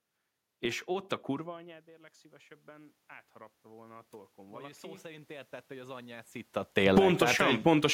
és ott a kurva anyád érleg szívesebben átharapta volna a torkon valaki. Vagy szó szerint értett, hogy az anyját szittad tényleg. Pontosan, Tehát, hogy... pontosan,